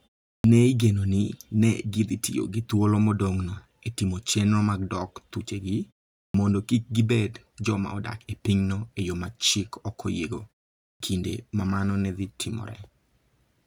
Ne igeno ni ne gidhi tiyo gi thuolo modong'no e timo chenro mag dok thuchegi, mondo kik gibed joma odak e pinyno e yo ma chik ok oyiego, kinde ma mano ne dhi timore.